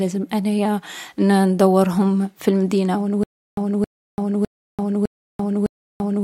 لازم أنا ندوّرهم في المدينة و